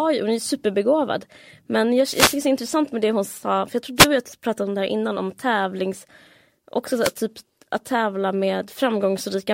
var hon är superbegåvad. Men jag, jag tycker det är intressant med det hon sa, för jag tror du och jag pratade om det här innan, om tävlings... Också här, typ att tävla med framgångsrika